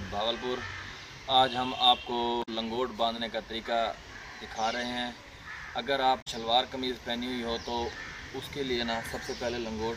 भावलपुर आज हम आपको लंगोट बांधने का तरीका दिखा रहे हैं अगर आपने शलवार कमीज़ पहनी हुई हो तो उसके लिए ना सबसे पहले लंगोट